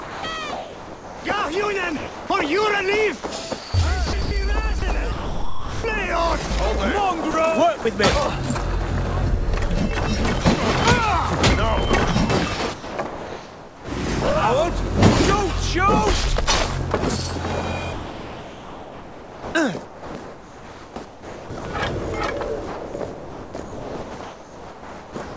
for your relief! Mongrel! Work with me! No! Out! Don't shoot!